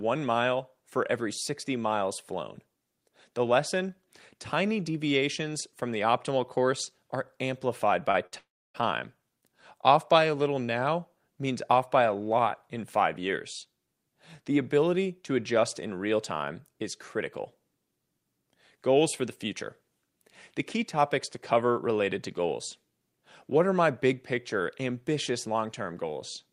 one mile for every 60 miles flown. The lesson tiny deviations from the optimal course are amplified by time. Off by a little now means off by a lot in five years. The ability to adjust in real time is critical. Goals for the future. The key topics to cover related to goals. What are my big picture, ambitious long term goals?